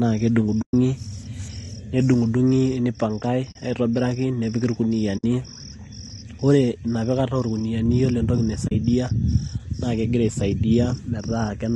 na kedung'idung'i, nedung'idung'i nipangai aitobiraki, nepiki irkuniyiani. Ore enapikata orkuniyiani yiolo entoki naisaidia na kegira aisaidia metaa